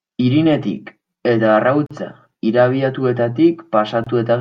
Irinetik eta arrautza irabiatuetatik pasatu eta